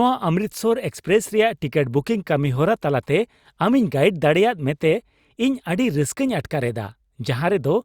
ᱱᱟᱶᱟ 'ᱚᱢᱨᱤᱛᱥᱚᱨ ᱮᱠᱥᱯᱨᱮᱥ' ᱨᱮᱭᱟᱜ ticket booking ᱠᱟᱹᱢᱤᱦᱚᱨᱟ ᱛᱟᱞᱟᱛᱮ ᱟᱢᱤᱧ ᱜᱟᱭᱤᱰ ᱫᱟᱲᱮ ᱟᱫ ᱢᱮᱛᱮ ᱤᱧ ᱟᱹᱰᱤ ᱨᱟᱹᱥᱠᱟᱹᱧ ᱟᱴᱠᱟᱨ ᱮᱫᱟ, ᱡᱟᱦᱟᱨᱮ ᱫᱚ